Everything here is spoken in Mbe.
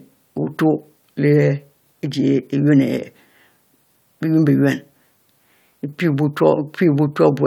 wutur leh ijie iunni-iunni mie pie utur ari bie mie hien